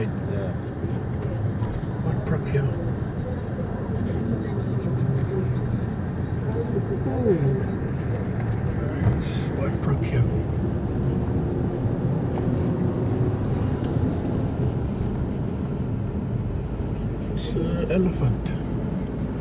Yeah. Wat Phra Kaew. Ooh. It's uh, elephant.